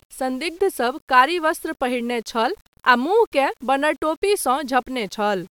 सन्दिग्धसब कारी वस्त्र पहिरने छल आ मुँहकेँ बनरटोपीसँ झँपने छल।